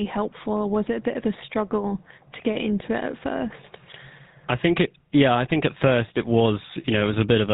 helpful, or was it a bit of a struggle to get into it at first? I think it, yeah, I think at first it was, you know, it was a bit of